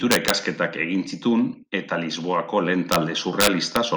Pintura-ikasketak egin zituen, eta Lisboako lehen talde surrealista